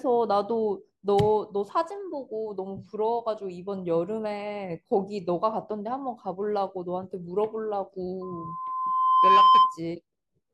나도 너, 너 사진 보고 너무 부러워가지고 이번 여름에 거기 너가 갔던 데 한번 가보려고 너한테 물어보려고 연락했지.